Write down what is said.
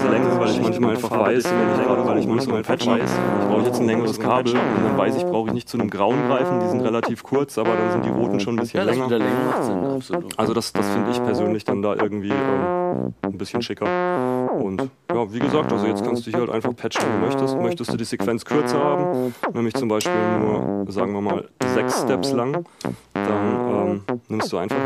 gesagt diese Geschichte mit Farbe definiert Länge, weil ich manchmal einfach weiß, wenn ich gerade so einen größeren Patch habe, brauche ich jetzt ein längeres Kabel und dann weiß ich, brauche ich nicht zu einem grauen greifen, die sind relativ kurz, aber dann sind die roten schon ein bisschen ja, länger. länger sind, also das, das finde ich persönlich dann da irgendwie ähm, ein bisschen schicker. Und ja, wie gesagt, also jetzt kannst du hier halt einfach patchen, wenn du möchtest. Möchtest du die Sequenz kürzer haben, nämlich zum Beispiel nur, sagen wir mal, sechs Steps lang, dann ähm, nimmst du einfach